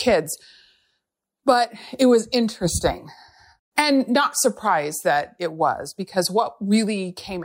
kids. But it was interesting and not surprised that it was because what really came